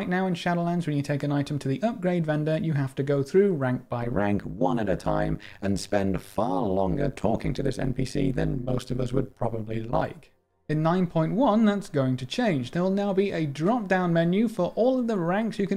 now in Shadowlands, when you take an item to the upgrade vendor, you have to go through rank by rank, one at a time, and spend far longer talking to this NPC than most of us would probably like. In 9.1, that's going to change. There will now be a drop-down menu for all of the ranks you can